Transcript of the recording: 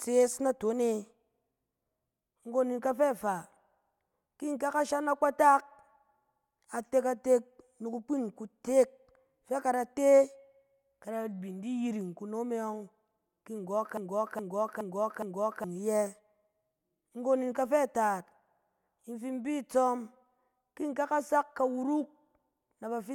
tsees naton e. Nggon in kafɛ faa, kin in ka ka shang akpatak, atek atek ni kukpin kutek fɛ ka da te, ka da bin di yiring ni kunom e ƴɔng fi nggɔ ka shining iyɛ. Nggon in kafɛ taat, in fi in bi tsɔm, ki in ka ka sak ka wuruk na